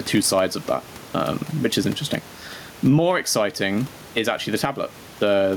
two sides of that, um, which is interesting. More exciting is actually the tablet, the